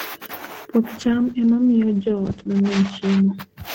Puoth cham ema miyo joot mang'eny chiemo.